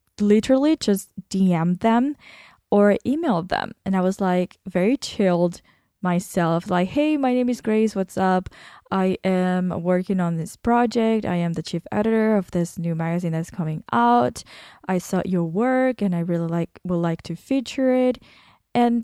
literally just DM'd them or emailed them. And I was like very chilled myself like hey my name is grace what's up i am working on this project i am the chief editor of this new magazine that's coming out i saw your work and i really like would like to feature it and